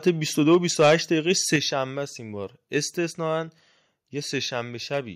22 و 28 دقیقه سه شنبه است این بار استثنا یه سه شنبه شبی